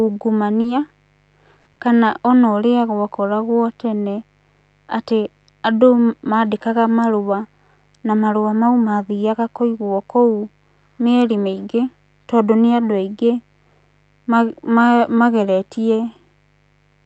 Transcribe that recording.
ungumania kana ona ũrĩa gwakoragwo tene atĩ andũ mandĩkaga marũa na marũa mau mathiaga kũigwo kũu mĩeri mĩingĩ tondũ nĩ andũ aingĩ mageretie